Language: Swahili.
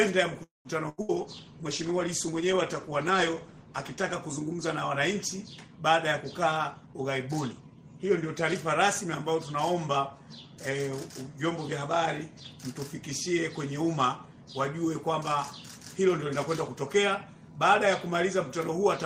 ya mkutano huo Mheshimiwa Lissu mwenyewe atakuwa nayo akitaka kuzungumza na wananchi baada ya kukaa ughaibuni. Hiyo ndio taarifa rasmi ambayo tunaomba eh, vyombo vya habari mtufikishie kwenye umma, wajue kwamba hilo ndio linakwenda kutokea. Baada ya kumaliza mkutano huu,